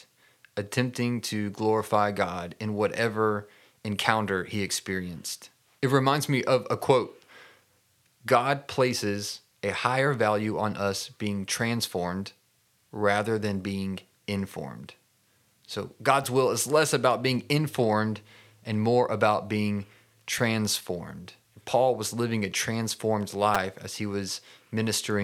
attempting to glorify God in whatever encounter he experienced. It reminds me of a quote God places a higher value on us being transformed rather than being informed. So God's will is less about being informed and more about being transformed. Paul was living a transformed life as he was ministering